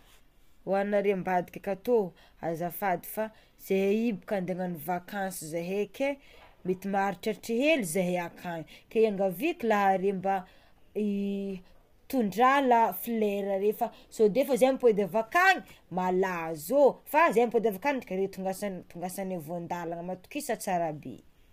Oh anareo ambadika akato ô,azafady fa zahe io bôka ande hagnano vakansy zehe ke mety mahariharitrry hely zehe akagny ke hiangaviko are mba hi- tondrà lah flera reo fa sode fa zay mipody avy akagny malazo fa zay mipody avy akagny ndraiky are tongasana- tongasanay voandalana matokisa matokisa tsara be.